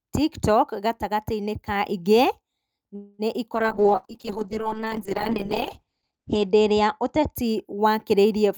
Tiktok, gatagatĩ-inĩ kaingĩ, nĩ ikoragwo ikĩhĩthĩrwo na njĩra nene, hĩndĩrĩa ũteti wakĩrĩirie